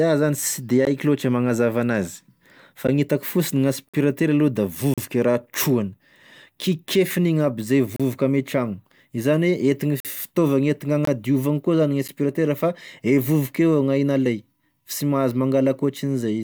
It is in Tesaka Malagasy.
zany sy de haiko lôtry e magnazava anazy, fa gny hitako fosiny aspirateur loa da vovoky e raha trohany kikefin'igny agnaby zay vovoky amy tragno, zany oe entig- fitaovagny entigny agnadiovagny avao koa zany ny aspirateur fa e vovoky avao gn'ainy alay, sy mahazo mangala ankôtrin'izay